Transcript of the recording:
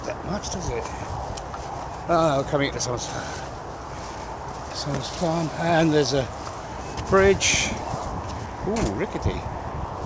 that much does it oh coming into someone's someone's farm and there's a bridge ooh rickety